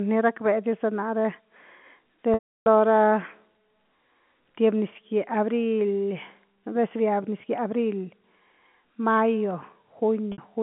rakvea diza nare dezalora’ tiem nizgie abril, nu vezriab nizgie abril, mayo, junio,